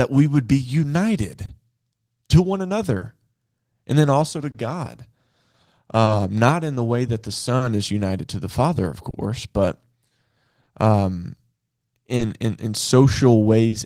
we would be united to one another and then also to God. Um, not in the way that the Son is united to the Father, of course, but um, in, in, in social ways,